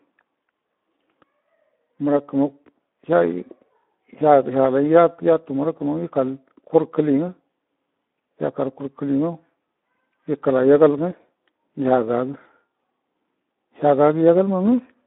mərakəma yekəl kurkəligə mərakə ngə mərakəma yekal kurkəligə yakal kur kəlingə ekəra yegalnga yagagə yagagə yaga mangə